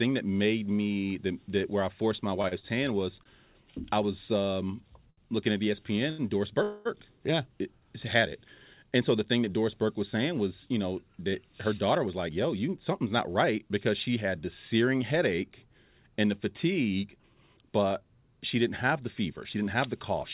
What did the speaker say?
thing that made me that, that where I forced my wife's hand was, I was um, looking at ESPN. Doris Burke, yeah, it, had it. And so the thing that Doris Burke was saying was, you know, that her daughter was like, "Yo, you something's not right" because she had the searing headache and the fatigue, but she didn't have the fever, she didn't have the cough, she